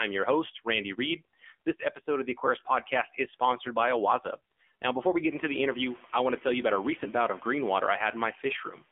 your host, Randy Reed. This episode of the Aquarist Podcast is sponsored by OASE. Now, before we get into the interview, I want to tell you about a recent bout of green water I had in my fish room.